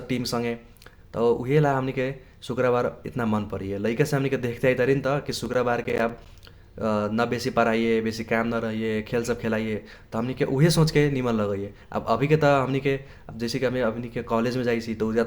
टीम संगे त उहेला हमनीके सुक्रबार एतना मन परैये । लैकेसे हमनीके देख्ते आइतारी नत कि सुक्रबारके आब न बेसी पढाईये बेसी काम न रहैये खेल सब खेलाइये त हमनीके उहे सोचके नीमन लगैये। आब अभीके त हमनीके आब जैसे कि हमे हमनीके कॉलेजमे जाइसि त उजगा